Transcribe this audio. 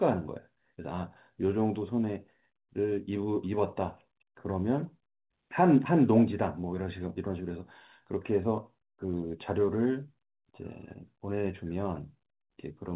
평가하는 거예요. 그래서 아, 요 정도 손해를 입, 입었다. 그러면 한, 한 농지당 뭐 이런 식으로 이런 식으로 해서 그렇게 해서 그 자료를 이제 보내주면 이렇게 그러면